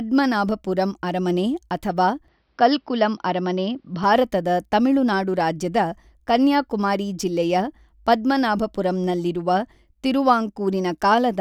ಪದ್ಮನಾಭಪುರಂ ಅರಮನೆ ಅಥವಾ ಕಲ್ಕುಲಂ ಅರಮನೆ ಭಾರತದ ತಮಿಳುನಾಡು ರಾಜ್ಯದ ಕನ್ಯಾಕುಮಾರಿ ಜಿಲ್ಲೆಯ ಪದ್ಮನಾಭಪುರಂನಲ್ಲಿರುವ ತಿರುವಾಂಕೂರಿನ ಕಾಲದ